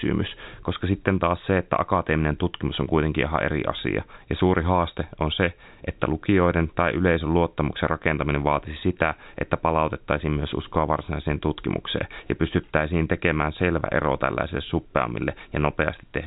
kysymys. Koska sitten taas se, että akateeminen tutkimus on kuitenkin ihan eri asia. Ja suuri haaste on se, että lukijoiden tai yleisön luottamuksen rakentaminen vaatisi sitä, että palautettaisiin myös uskoa varsinaiseen tutkimukseen ja pystyttäisiin tekemään selvä ero tällaisille suppeammille ja nopeasti